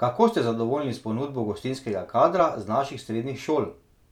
Kako ste zadovoljni s ponudbo gostinskega kadra z naših srednjih šol?